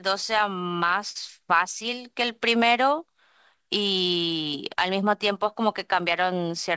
2 sea más fácil que el primero y al mismo tiempo es como que cambiaron ciertas